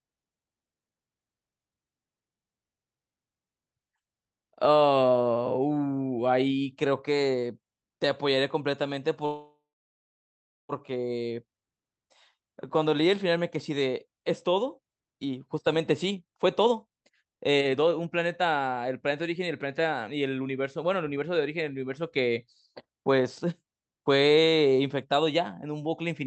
Oh, uh, ahí creo que te apoyaré completamente porque cuando leí el final me quedé así de, ¿es todo? Y justamente sí, fue todo. eh, do- un planeta, el planeta de origen y el planeta y el universo, bueno, el universo de origen, el universo que pues fue infectado ya en un bucle